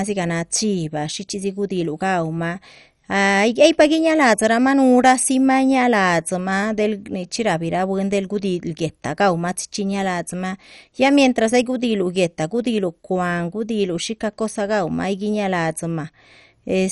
ziga na’h chiva ayipa rguii laa’dzi ma nuura’h zii ma chi’chi rahbi ra’h bwiin delh gudi’hiluh guehta gawh ma chi’chi ñaa laa’dzi ma delh gudi’hiluh xica xcoshara gahwna ayiguii. Na’a laa’dzima